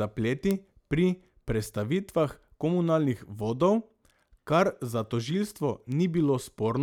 zapleti pri prestavitvah komunalnih vodov, kar za tožilstvo ni bilo sporno,